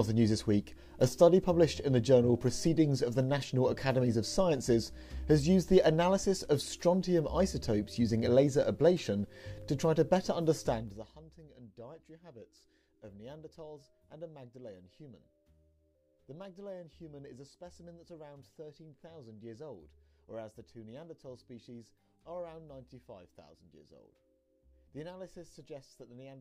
off the news this week, a study published in the journal Proceedings of the National Academies of Sciences has used the analysis of strontium isotopes using laser ablation to try to better understand the hunting and dietary habits of Neanderthals and a Magdalenian human. The Magdalenian human is a specimen that's around 13,000 years old, whereas the two Neanderthal species are around 95,000 years old. The analysis suggests that the